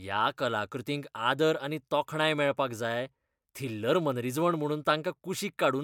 ह्या कलाकृतींक आदर आनी तोखणाय मेळपाक जाय, थिल्लर मनरिजवण म्हुणून तांकां कुशीक काडूं